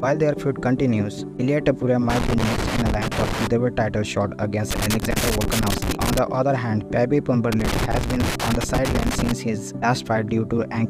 While their feud continues, Ilia Topuria might be next in a line for featherweight title shot against Alexander Volkanovski. On the other hand, Paddy Pimblett has been on the sideline since his last fight due to ankle